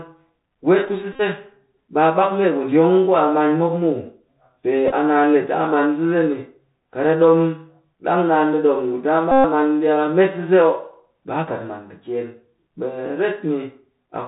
Weet ku sise, ɓe a ɓak mee ku gyong ku a man mop muw. Pee a naan le ti a man sise ɗi. Kat a ɗom, ɗang naan ɗi ɗom ku ti a mbaa a man a met sise oh, ɓe a kat man ƙikyeen. Ɓe ret ni, a